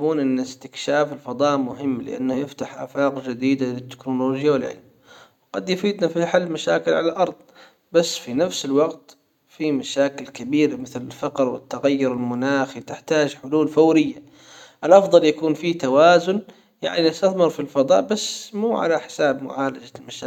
إن استكشاف الفضاء مهم لأنه يفتح آفاق جديدة للتكنولوجيا والعلم قد يفيدنا في حل مشاكل على الأرض بس في نفس الوقت في مشاكل كبيرة مثل الفقر والتغير المناخي تحتاج حلول فورية الافضل يكون فيه توازن يعني نستثمر في الفضاء بس مو على حساب معالجة المشاكل